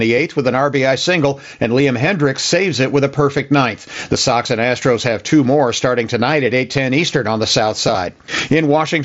the eighth with an RBI single, and Liam Hendriks saves it with a perfect ninth. The Sox and Astros have two more starting tonight at 8:10 Eastern on the South Side. In Washington,